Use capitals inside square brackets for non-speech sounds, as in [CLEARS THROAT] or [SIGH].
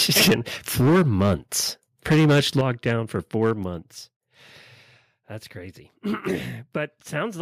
She's getting four months, pretty much locked down for four months. That's crazy. [CLEARS THROAT] but sounds